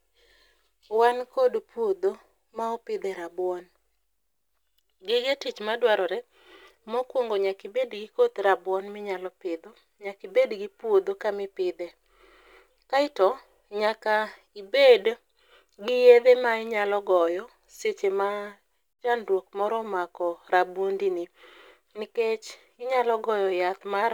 wan kod puodho ma opidhe rabuon. Gige tich madwarore mokwongo nyakibed gi koth rabuon minyalo pidho nyakibed gi puodho kamipidhe. Aeto nyaka ibed gi yedhe ma inyalo goyo seche ma chandruok moro omako rabuondini nkech inyalo goyo yath mar